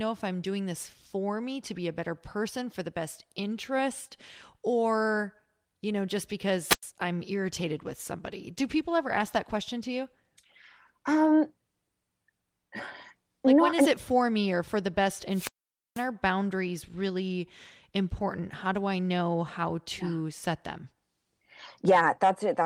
know if I'm doing this for me to be a better person for the best interest or, you know, just because I'm irritated with somebody? Do people ever ask that question to you? Um, like, when is it for me or for the best are boundaries really important? How do I know how to yeah. set them? Yeah, that's a,